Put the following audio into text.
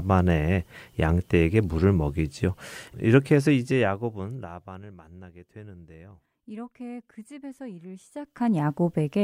라반의 양떼에게 물을 먹이지요. 이렇게 해서 이제 야곱은 라반을 만나게 되는데요. 이렇게 그 집에서 일을 시작한 야곱에게